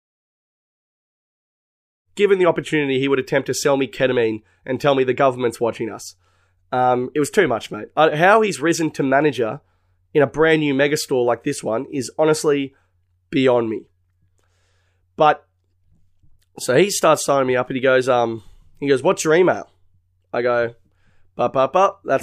This bloke looked like he, uh, if given the opportunity, he would attempt to sell me ketamine and tell me the government's watching us. Um, it was too much, mate. Uh, how he's risen to manager in a brand new megastore like this one is honestly beyond me. But so he starts signing me up and he goes, um, he goes, what's your email? I go, but, up, up. that's